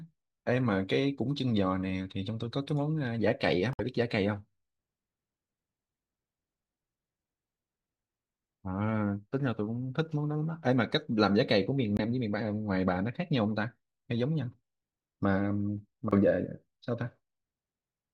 Ê mà cái cũng chân giò nè thì trong tôi có cái món à, giả cày á, bà biết giả cày không? À, tính ra tôi cũng thích món đó lắm. á. Ê mà cách làm giả cày của miền Nam với miền Bắc ngoài bà nó khác nhau không ta? Hay giống nhau? Mà mà thường về sao ta?